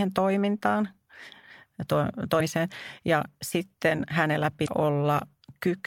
toimintaan, to, käyttäytymiseen. Ja sitten hänellä pitää olla kyky